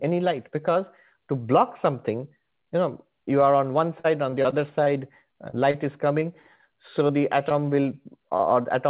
any light, because to block something, you know, you are on one side, on the other side, uh, light is coming. So the atom will, or atoms